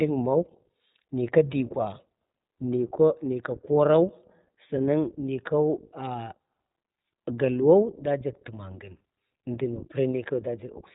jlugma mika dikwa, nikau nika korau, sannan nikau galwau dajak təmakən Zmduno pəra nikau dajak.